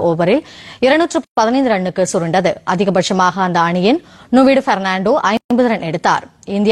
ஓவரில் இருநூற்று பதினைந்து ரன்னுக்கு சுருண்டது அதிகபட்சமாக அந்த அணியின் நுவிடு பெர்னாண்டோ ஐம்பது ரன் எடுத்தார் இந்தியா